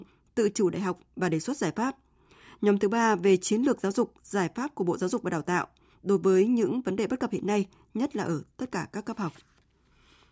tự chủ đại học và đề xuất giải pháp. Nhóm thứ ba về chiến lược giáo dục, giải pháp của Bộ Giáo dục và Đào tạo – đối với những vấn đề bất cập hiện nay, nhất là ở tất cả các cấp học.